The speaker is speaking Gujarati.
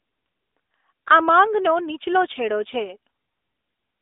આ માંગનો નીચલો છેડો છે.